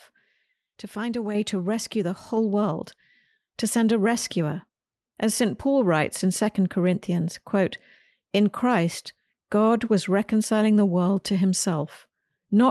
to find a way to rescue the whole world, to send a rescuer. As St. Paul writes in 2 Corinthians, quote, In Christ, God was reconciling the world to Himself not